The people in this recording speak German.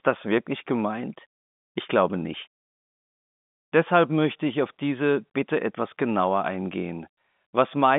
das wirklich gemeint? Ich glaube nicht. Deshalb möchte ich auf diese Bitte etwas genauer eingehen. Was meint